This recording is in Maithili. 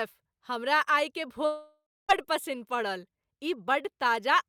हमरा आइक भोजन बड्ड पसिन्न पड़ल। ई बड्ड ताजा